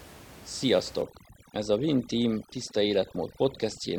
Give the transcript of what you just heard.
Sziasztok! Ez a Vintim tiszta életmód podcastjének